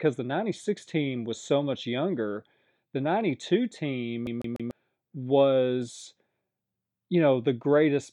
because the 96 team was so much younger. The 92 team was, you know, the greatest